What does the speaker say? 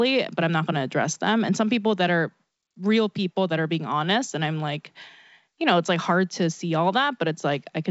but I'm not going to address them. And some people that are real people that are being honest. And I'm like, you know, it's like hard to see all that, but it's like I can